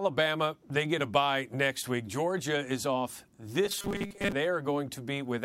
Alabama, they get a bye next week. Georgia is off this week, and they are going to be